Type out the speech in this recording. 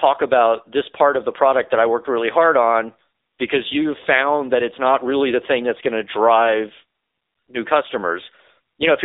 talk about this part of the product that I worked really hard on because you've found that it's not really the thing that's going to drive new customers. You know, if